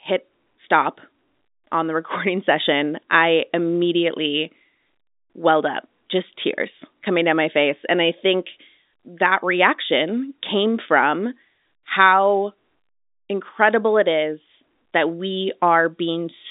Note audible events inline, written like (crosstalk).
hit stop on the (laughs) recording session, I immediately welled up, just tears coming down my face. And I think that reaction came from how incredible it is that we are being